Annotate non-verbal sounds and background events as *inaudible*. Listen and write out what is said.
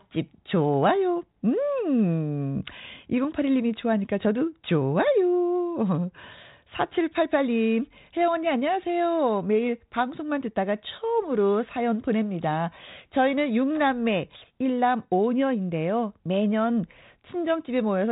맛집 좋아요. 음. 2081님이 좋아하니까 저도 좋아요. 4788님, *laughs* 혜원이 안녕하세요. 매일 방송만 듣다가 처음으로 사연 보냅니다. 저희는 6남매, 1남 5녀인데요. 매년 친정집에 모여서